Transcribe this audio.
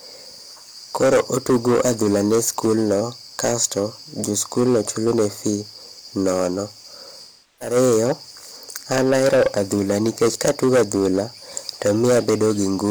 koro otugo adhula ne skulno kasto jo skulno chulone fee nono. Marariyo, an nahero adhula nikech katugo adhula to miyo abedo gi